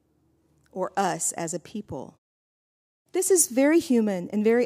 or us as a people. This is very human and very